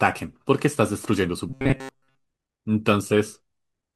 ataquen, porque estás destruyendo su planeta. Entonces,